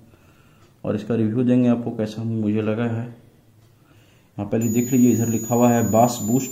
और इसका रिव्यू देंगे आपको कैसा मुझे लगा है यहाँ पहले देख लीजिए इधर लिखा हुआ है बास बूस्ट